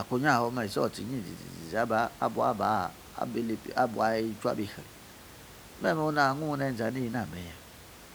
Akunyi isomu isi otcha inyi izizi ziza abua ba abilipi abua utchu abi dri meme onua ngung nenza nei name.